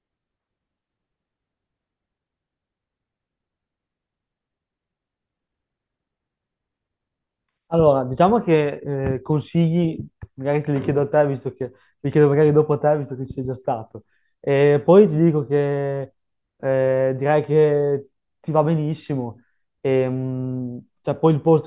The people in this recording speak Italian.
Allora, diciamo che eh, consigli, magari te li chiedo a te, visto che li chiedo magari dopo a te, visto che ci sei già stato. E poi ti dico che eh, direi che ti va benissimo. E, mh, cioè, poi il posto